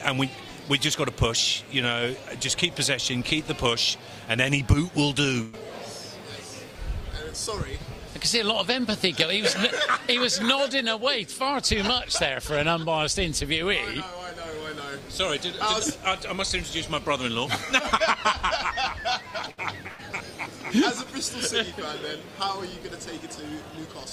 and we we just got to push. You know, just keep possession, keep the push, and any boot will do. Sorry. I can see a lot of empathy go. He was he was nodding away far too much there for an unbiased interviewee. I know, I know, I know. Sorry, did, did, I, was... I, I must introduce my brother-in-law. As a Bristol City fan, then, how are you going to take it to Newcastle